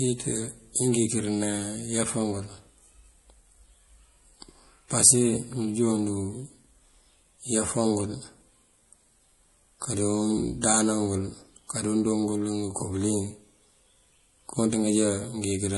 Ngëyët ajá ngëyinkirin náyafan ngël pasëk mënjá unú iyafan ngël kar indáanan ngul, kar ngëndo ngël ngënko bëliyëng konţan já ngëyinkirin